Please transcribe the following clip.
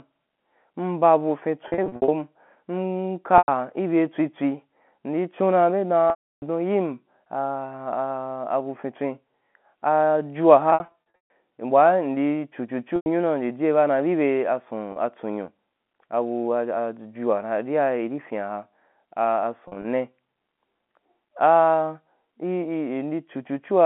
mba bu fintswea i vom n ka ibe tswi tswi ndi chunda be dana chidon yin a a a abufintswen aajua ha wa mdo chu chu chu nyunu na bi be e sun atsunyu abu a a aju arìa iri fin aha aa asun ne, a iri mri chu chu chu a